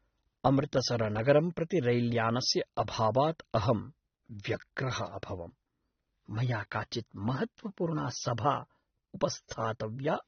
अमृतसरनगरं प्रति रैल्यानस्य अभावात् अहं व्यग्रः अभवम्, मया काचित् महत्त्वपूर्णा सभा उपस्थातव्या